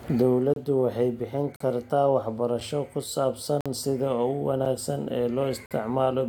Dawladdu waxay bixin kartaa waxbarasho ku saabsan sida ugu wanaagsan ee loo isticmaalo